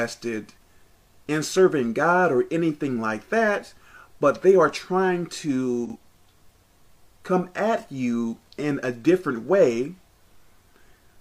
in serving God or anything like that, but they are trying to come at you in a different way,